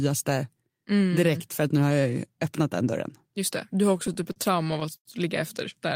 nyaste mm. direkt för att nu har jag öppnat den dörren. Just det. Du har också typ ett trauma av att ligga efter där.